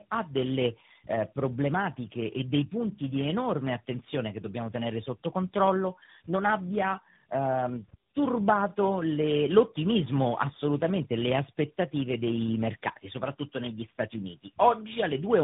ha delle eh, problematiche e dei punti di enorme attenzione che dobbiamo tenere sotto controllo, non abbia eh, turbato le, l'ottimismo, assolutamente le aspettative dei mercati, soprattutto negli Stati Uniti. Oggi alle due e